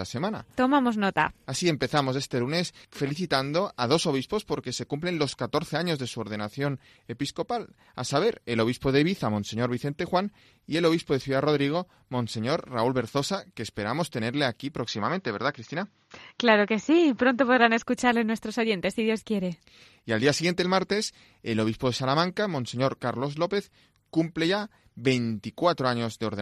semana. Tomamos nota. Así empezamos este lunes felicitando a dos obispos porque se cumplen los 14 años de su ordenación episcopal, a saber, el obispo de Ibiza, Monseñor Vicente Juan, y el obispo de Ciudad Rodrigo, Monseñor Raúl Berzosa, que esperamos tenerle aquí próximamente, ¿verdad, Cristina? Claro que sí, pronto podrán escucharle nuestros oyentes, si Dios quiere. Y al día siguiente, el martes, el obispo de Salamanca, Monseñor Carlos López, cumple ya 24 años de